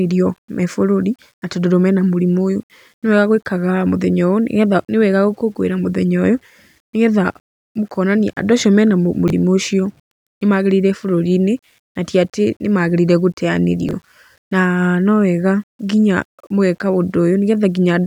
me bũrũri na tondũ mena mũrimũ ũyũ, nĩwega gwĩkaga mũthenya ũyũ, nĩwega gũkũngũĩra mũthenya ũyũ, nĩgetha mũkonania andũ acio mena mũrimũ ũcio nĩ magĩrĩire bũrũri-inĩ na ti atĩ nĩmagĩrĩire gũteyanĩrio, na no wega nginya mũgeka ũndũ ũyũ nginya nĩgetha nginya andũ